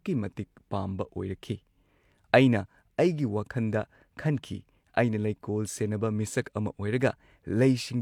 ꯃꯇꯤꯛ ꯄꯥꯝꯕ ꯑꯣꯏꯔꯛꯈꯤ ꯑꯩꯅ ꯑꯩꯒꯤ ꯋꯥꯈꯟꯗ ꯈꯟꯈꯤ ꯑꯩꯅ ꯂꯩꯀꯣꯜ ꯁꯦꯟꯅꯕ ꯃꯤꯁꯛ ꯑꯃ ꯑꯣꯏꯔꯒ ꯂꯩꯁꯤꯡꯕꯨ